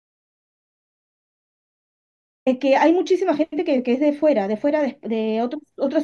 eh, que hay muchísima gente que, que es de fuera, de fuera de, de otro- otra